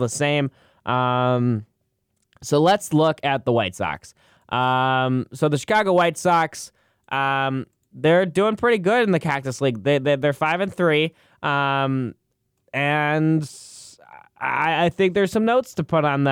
the same. Um, so let's look at the White Sox. Um, so the Chicago White Sox, um, they're doing pretty good in the Cactus League. They, they are five and three. Um, and I, I think there's some notes to put on